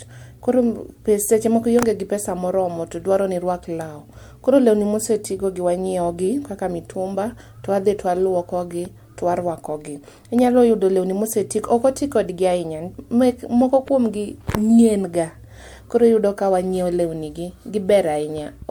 Koro seche moko ionge gi pesa moromo to dwaro ni irwak law. Koro lewni moseti go gi wanyiewo gi kaka mitumba to wadhi to walwoko gi, to warwako gi. Inyalo yudo lewni moseti go, ok oti kodgi ahinya. Moko kuom gi nyien ga. Koro iyudo ka wanyiewo lewni gi, giber ahinya,